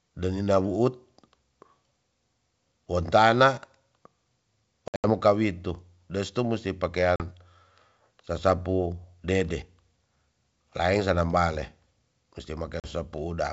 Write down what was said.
denina wuut wontana paya mokawitu des tu musi pakean sasapu dede laeng sanambale musti makeng sasapu udang